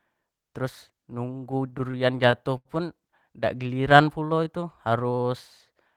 terus nunggu durian jatuh pun dak giliran pulo itu harus